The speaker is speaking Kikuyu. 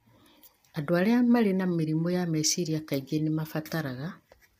Andũ arĩa marĩ na mĩrimũ ya meciria kaingĩ nĩ mabataraga